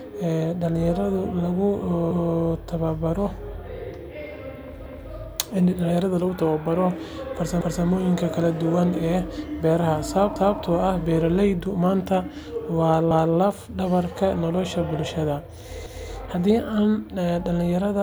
dhalinyarada lagu tababaro farsamooyinka kala duwan ee beeraha sababtoo ah beeralayda maanta waa laf-dhabarta nolosha bulshada. Haddii aan dhalinyarada